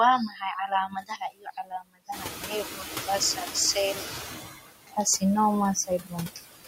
Waa maxay calamadaha iyo calaamadaha Nevoid basal cell carcinoma syndromke?